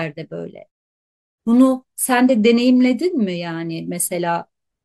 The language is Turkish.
yerde böyle. Bunu sen de deneyimledin mi yani mesela